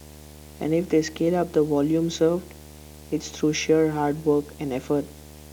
and if they scale up the volume served it's through sheer hard work and effort